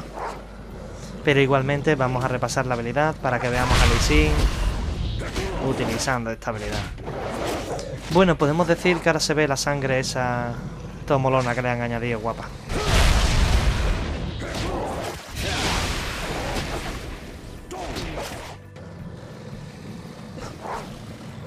Pero igualmente vamos a repasar la habilidad para que veamos a Lee utilizando esta habilidad. Bueno, podemos decir que ahora se ve la sangre esa tomolona que le han añadido guapa.